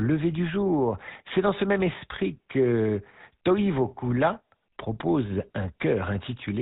lever du jour. C'est dans ce même esprit que Toivo propose un chœur intitulé